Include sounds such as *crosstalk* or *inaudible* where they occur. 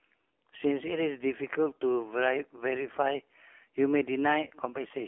since it is difficult to *unintelligible* verify you may denied compensation